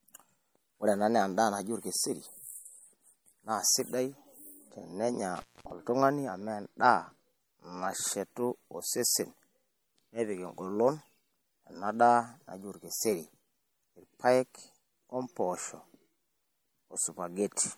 ore ena naa edaa naji orkeseri, naa sidai tenenya oltungani amu edaa nashetu osesen, nepik egolon ena daa naji orkeseri. irpaek, ompoosho osupagheti.